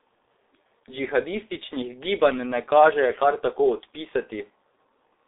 Džihadističnih gibanj ne kaže kar tako odpisati.